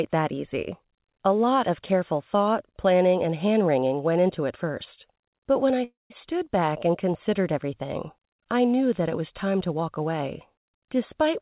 that easy. A lot of careful thought, planning, and hand wringing went into it first. But when I stood back and considered everything, I knew that it was time to walk away. Despite